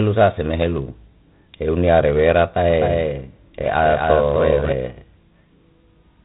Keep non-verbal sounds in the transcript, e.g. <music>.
sa seme helu eu nia re'e wera tae <hesitation> atore re